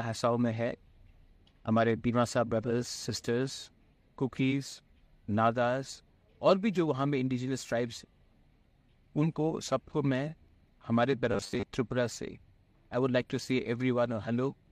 हसाओ में है हमारे दिवासा ब्रदर्स सिस्टर्स कुकीज़ नादास और भी जो वहाँ में इंडिजिनस ट्राइब्स उनको सबको मैं हमारे तरफ से त्रिपुरा से I would like to see everyone hello